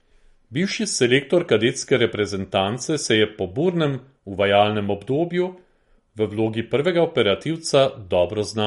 Bivši selektor kadetske reprezentance se je po burnem uvajalnem obdobju v vlogi prvega operativca dobro